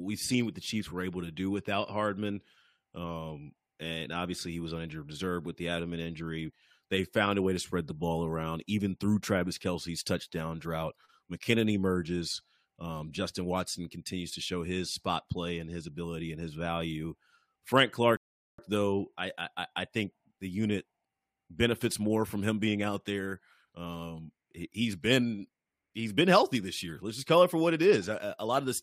We've seen what the Chiefs were able to do without Hardman. Um, and obviously he was on injured reserve with the abdomen injury. They found a way to spread the ball around, even through Travis Kelce's touchdown drought. McKinnon emerges. Um, Justin Watson continues to show his spot play and his ability and his value. Frank Clark, though, I I, I think the unit benefits more from him being out there. Um, he's been he's been healthy this year. Let's just call it for what it is. A, a, lot of the